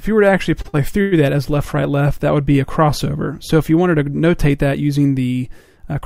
if you were to actually play through that as left, right, left, that would be a crossover. So if you wanted to notate that using the uh,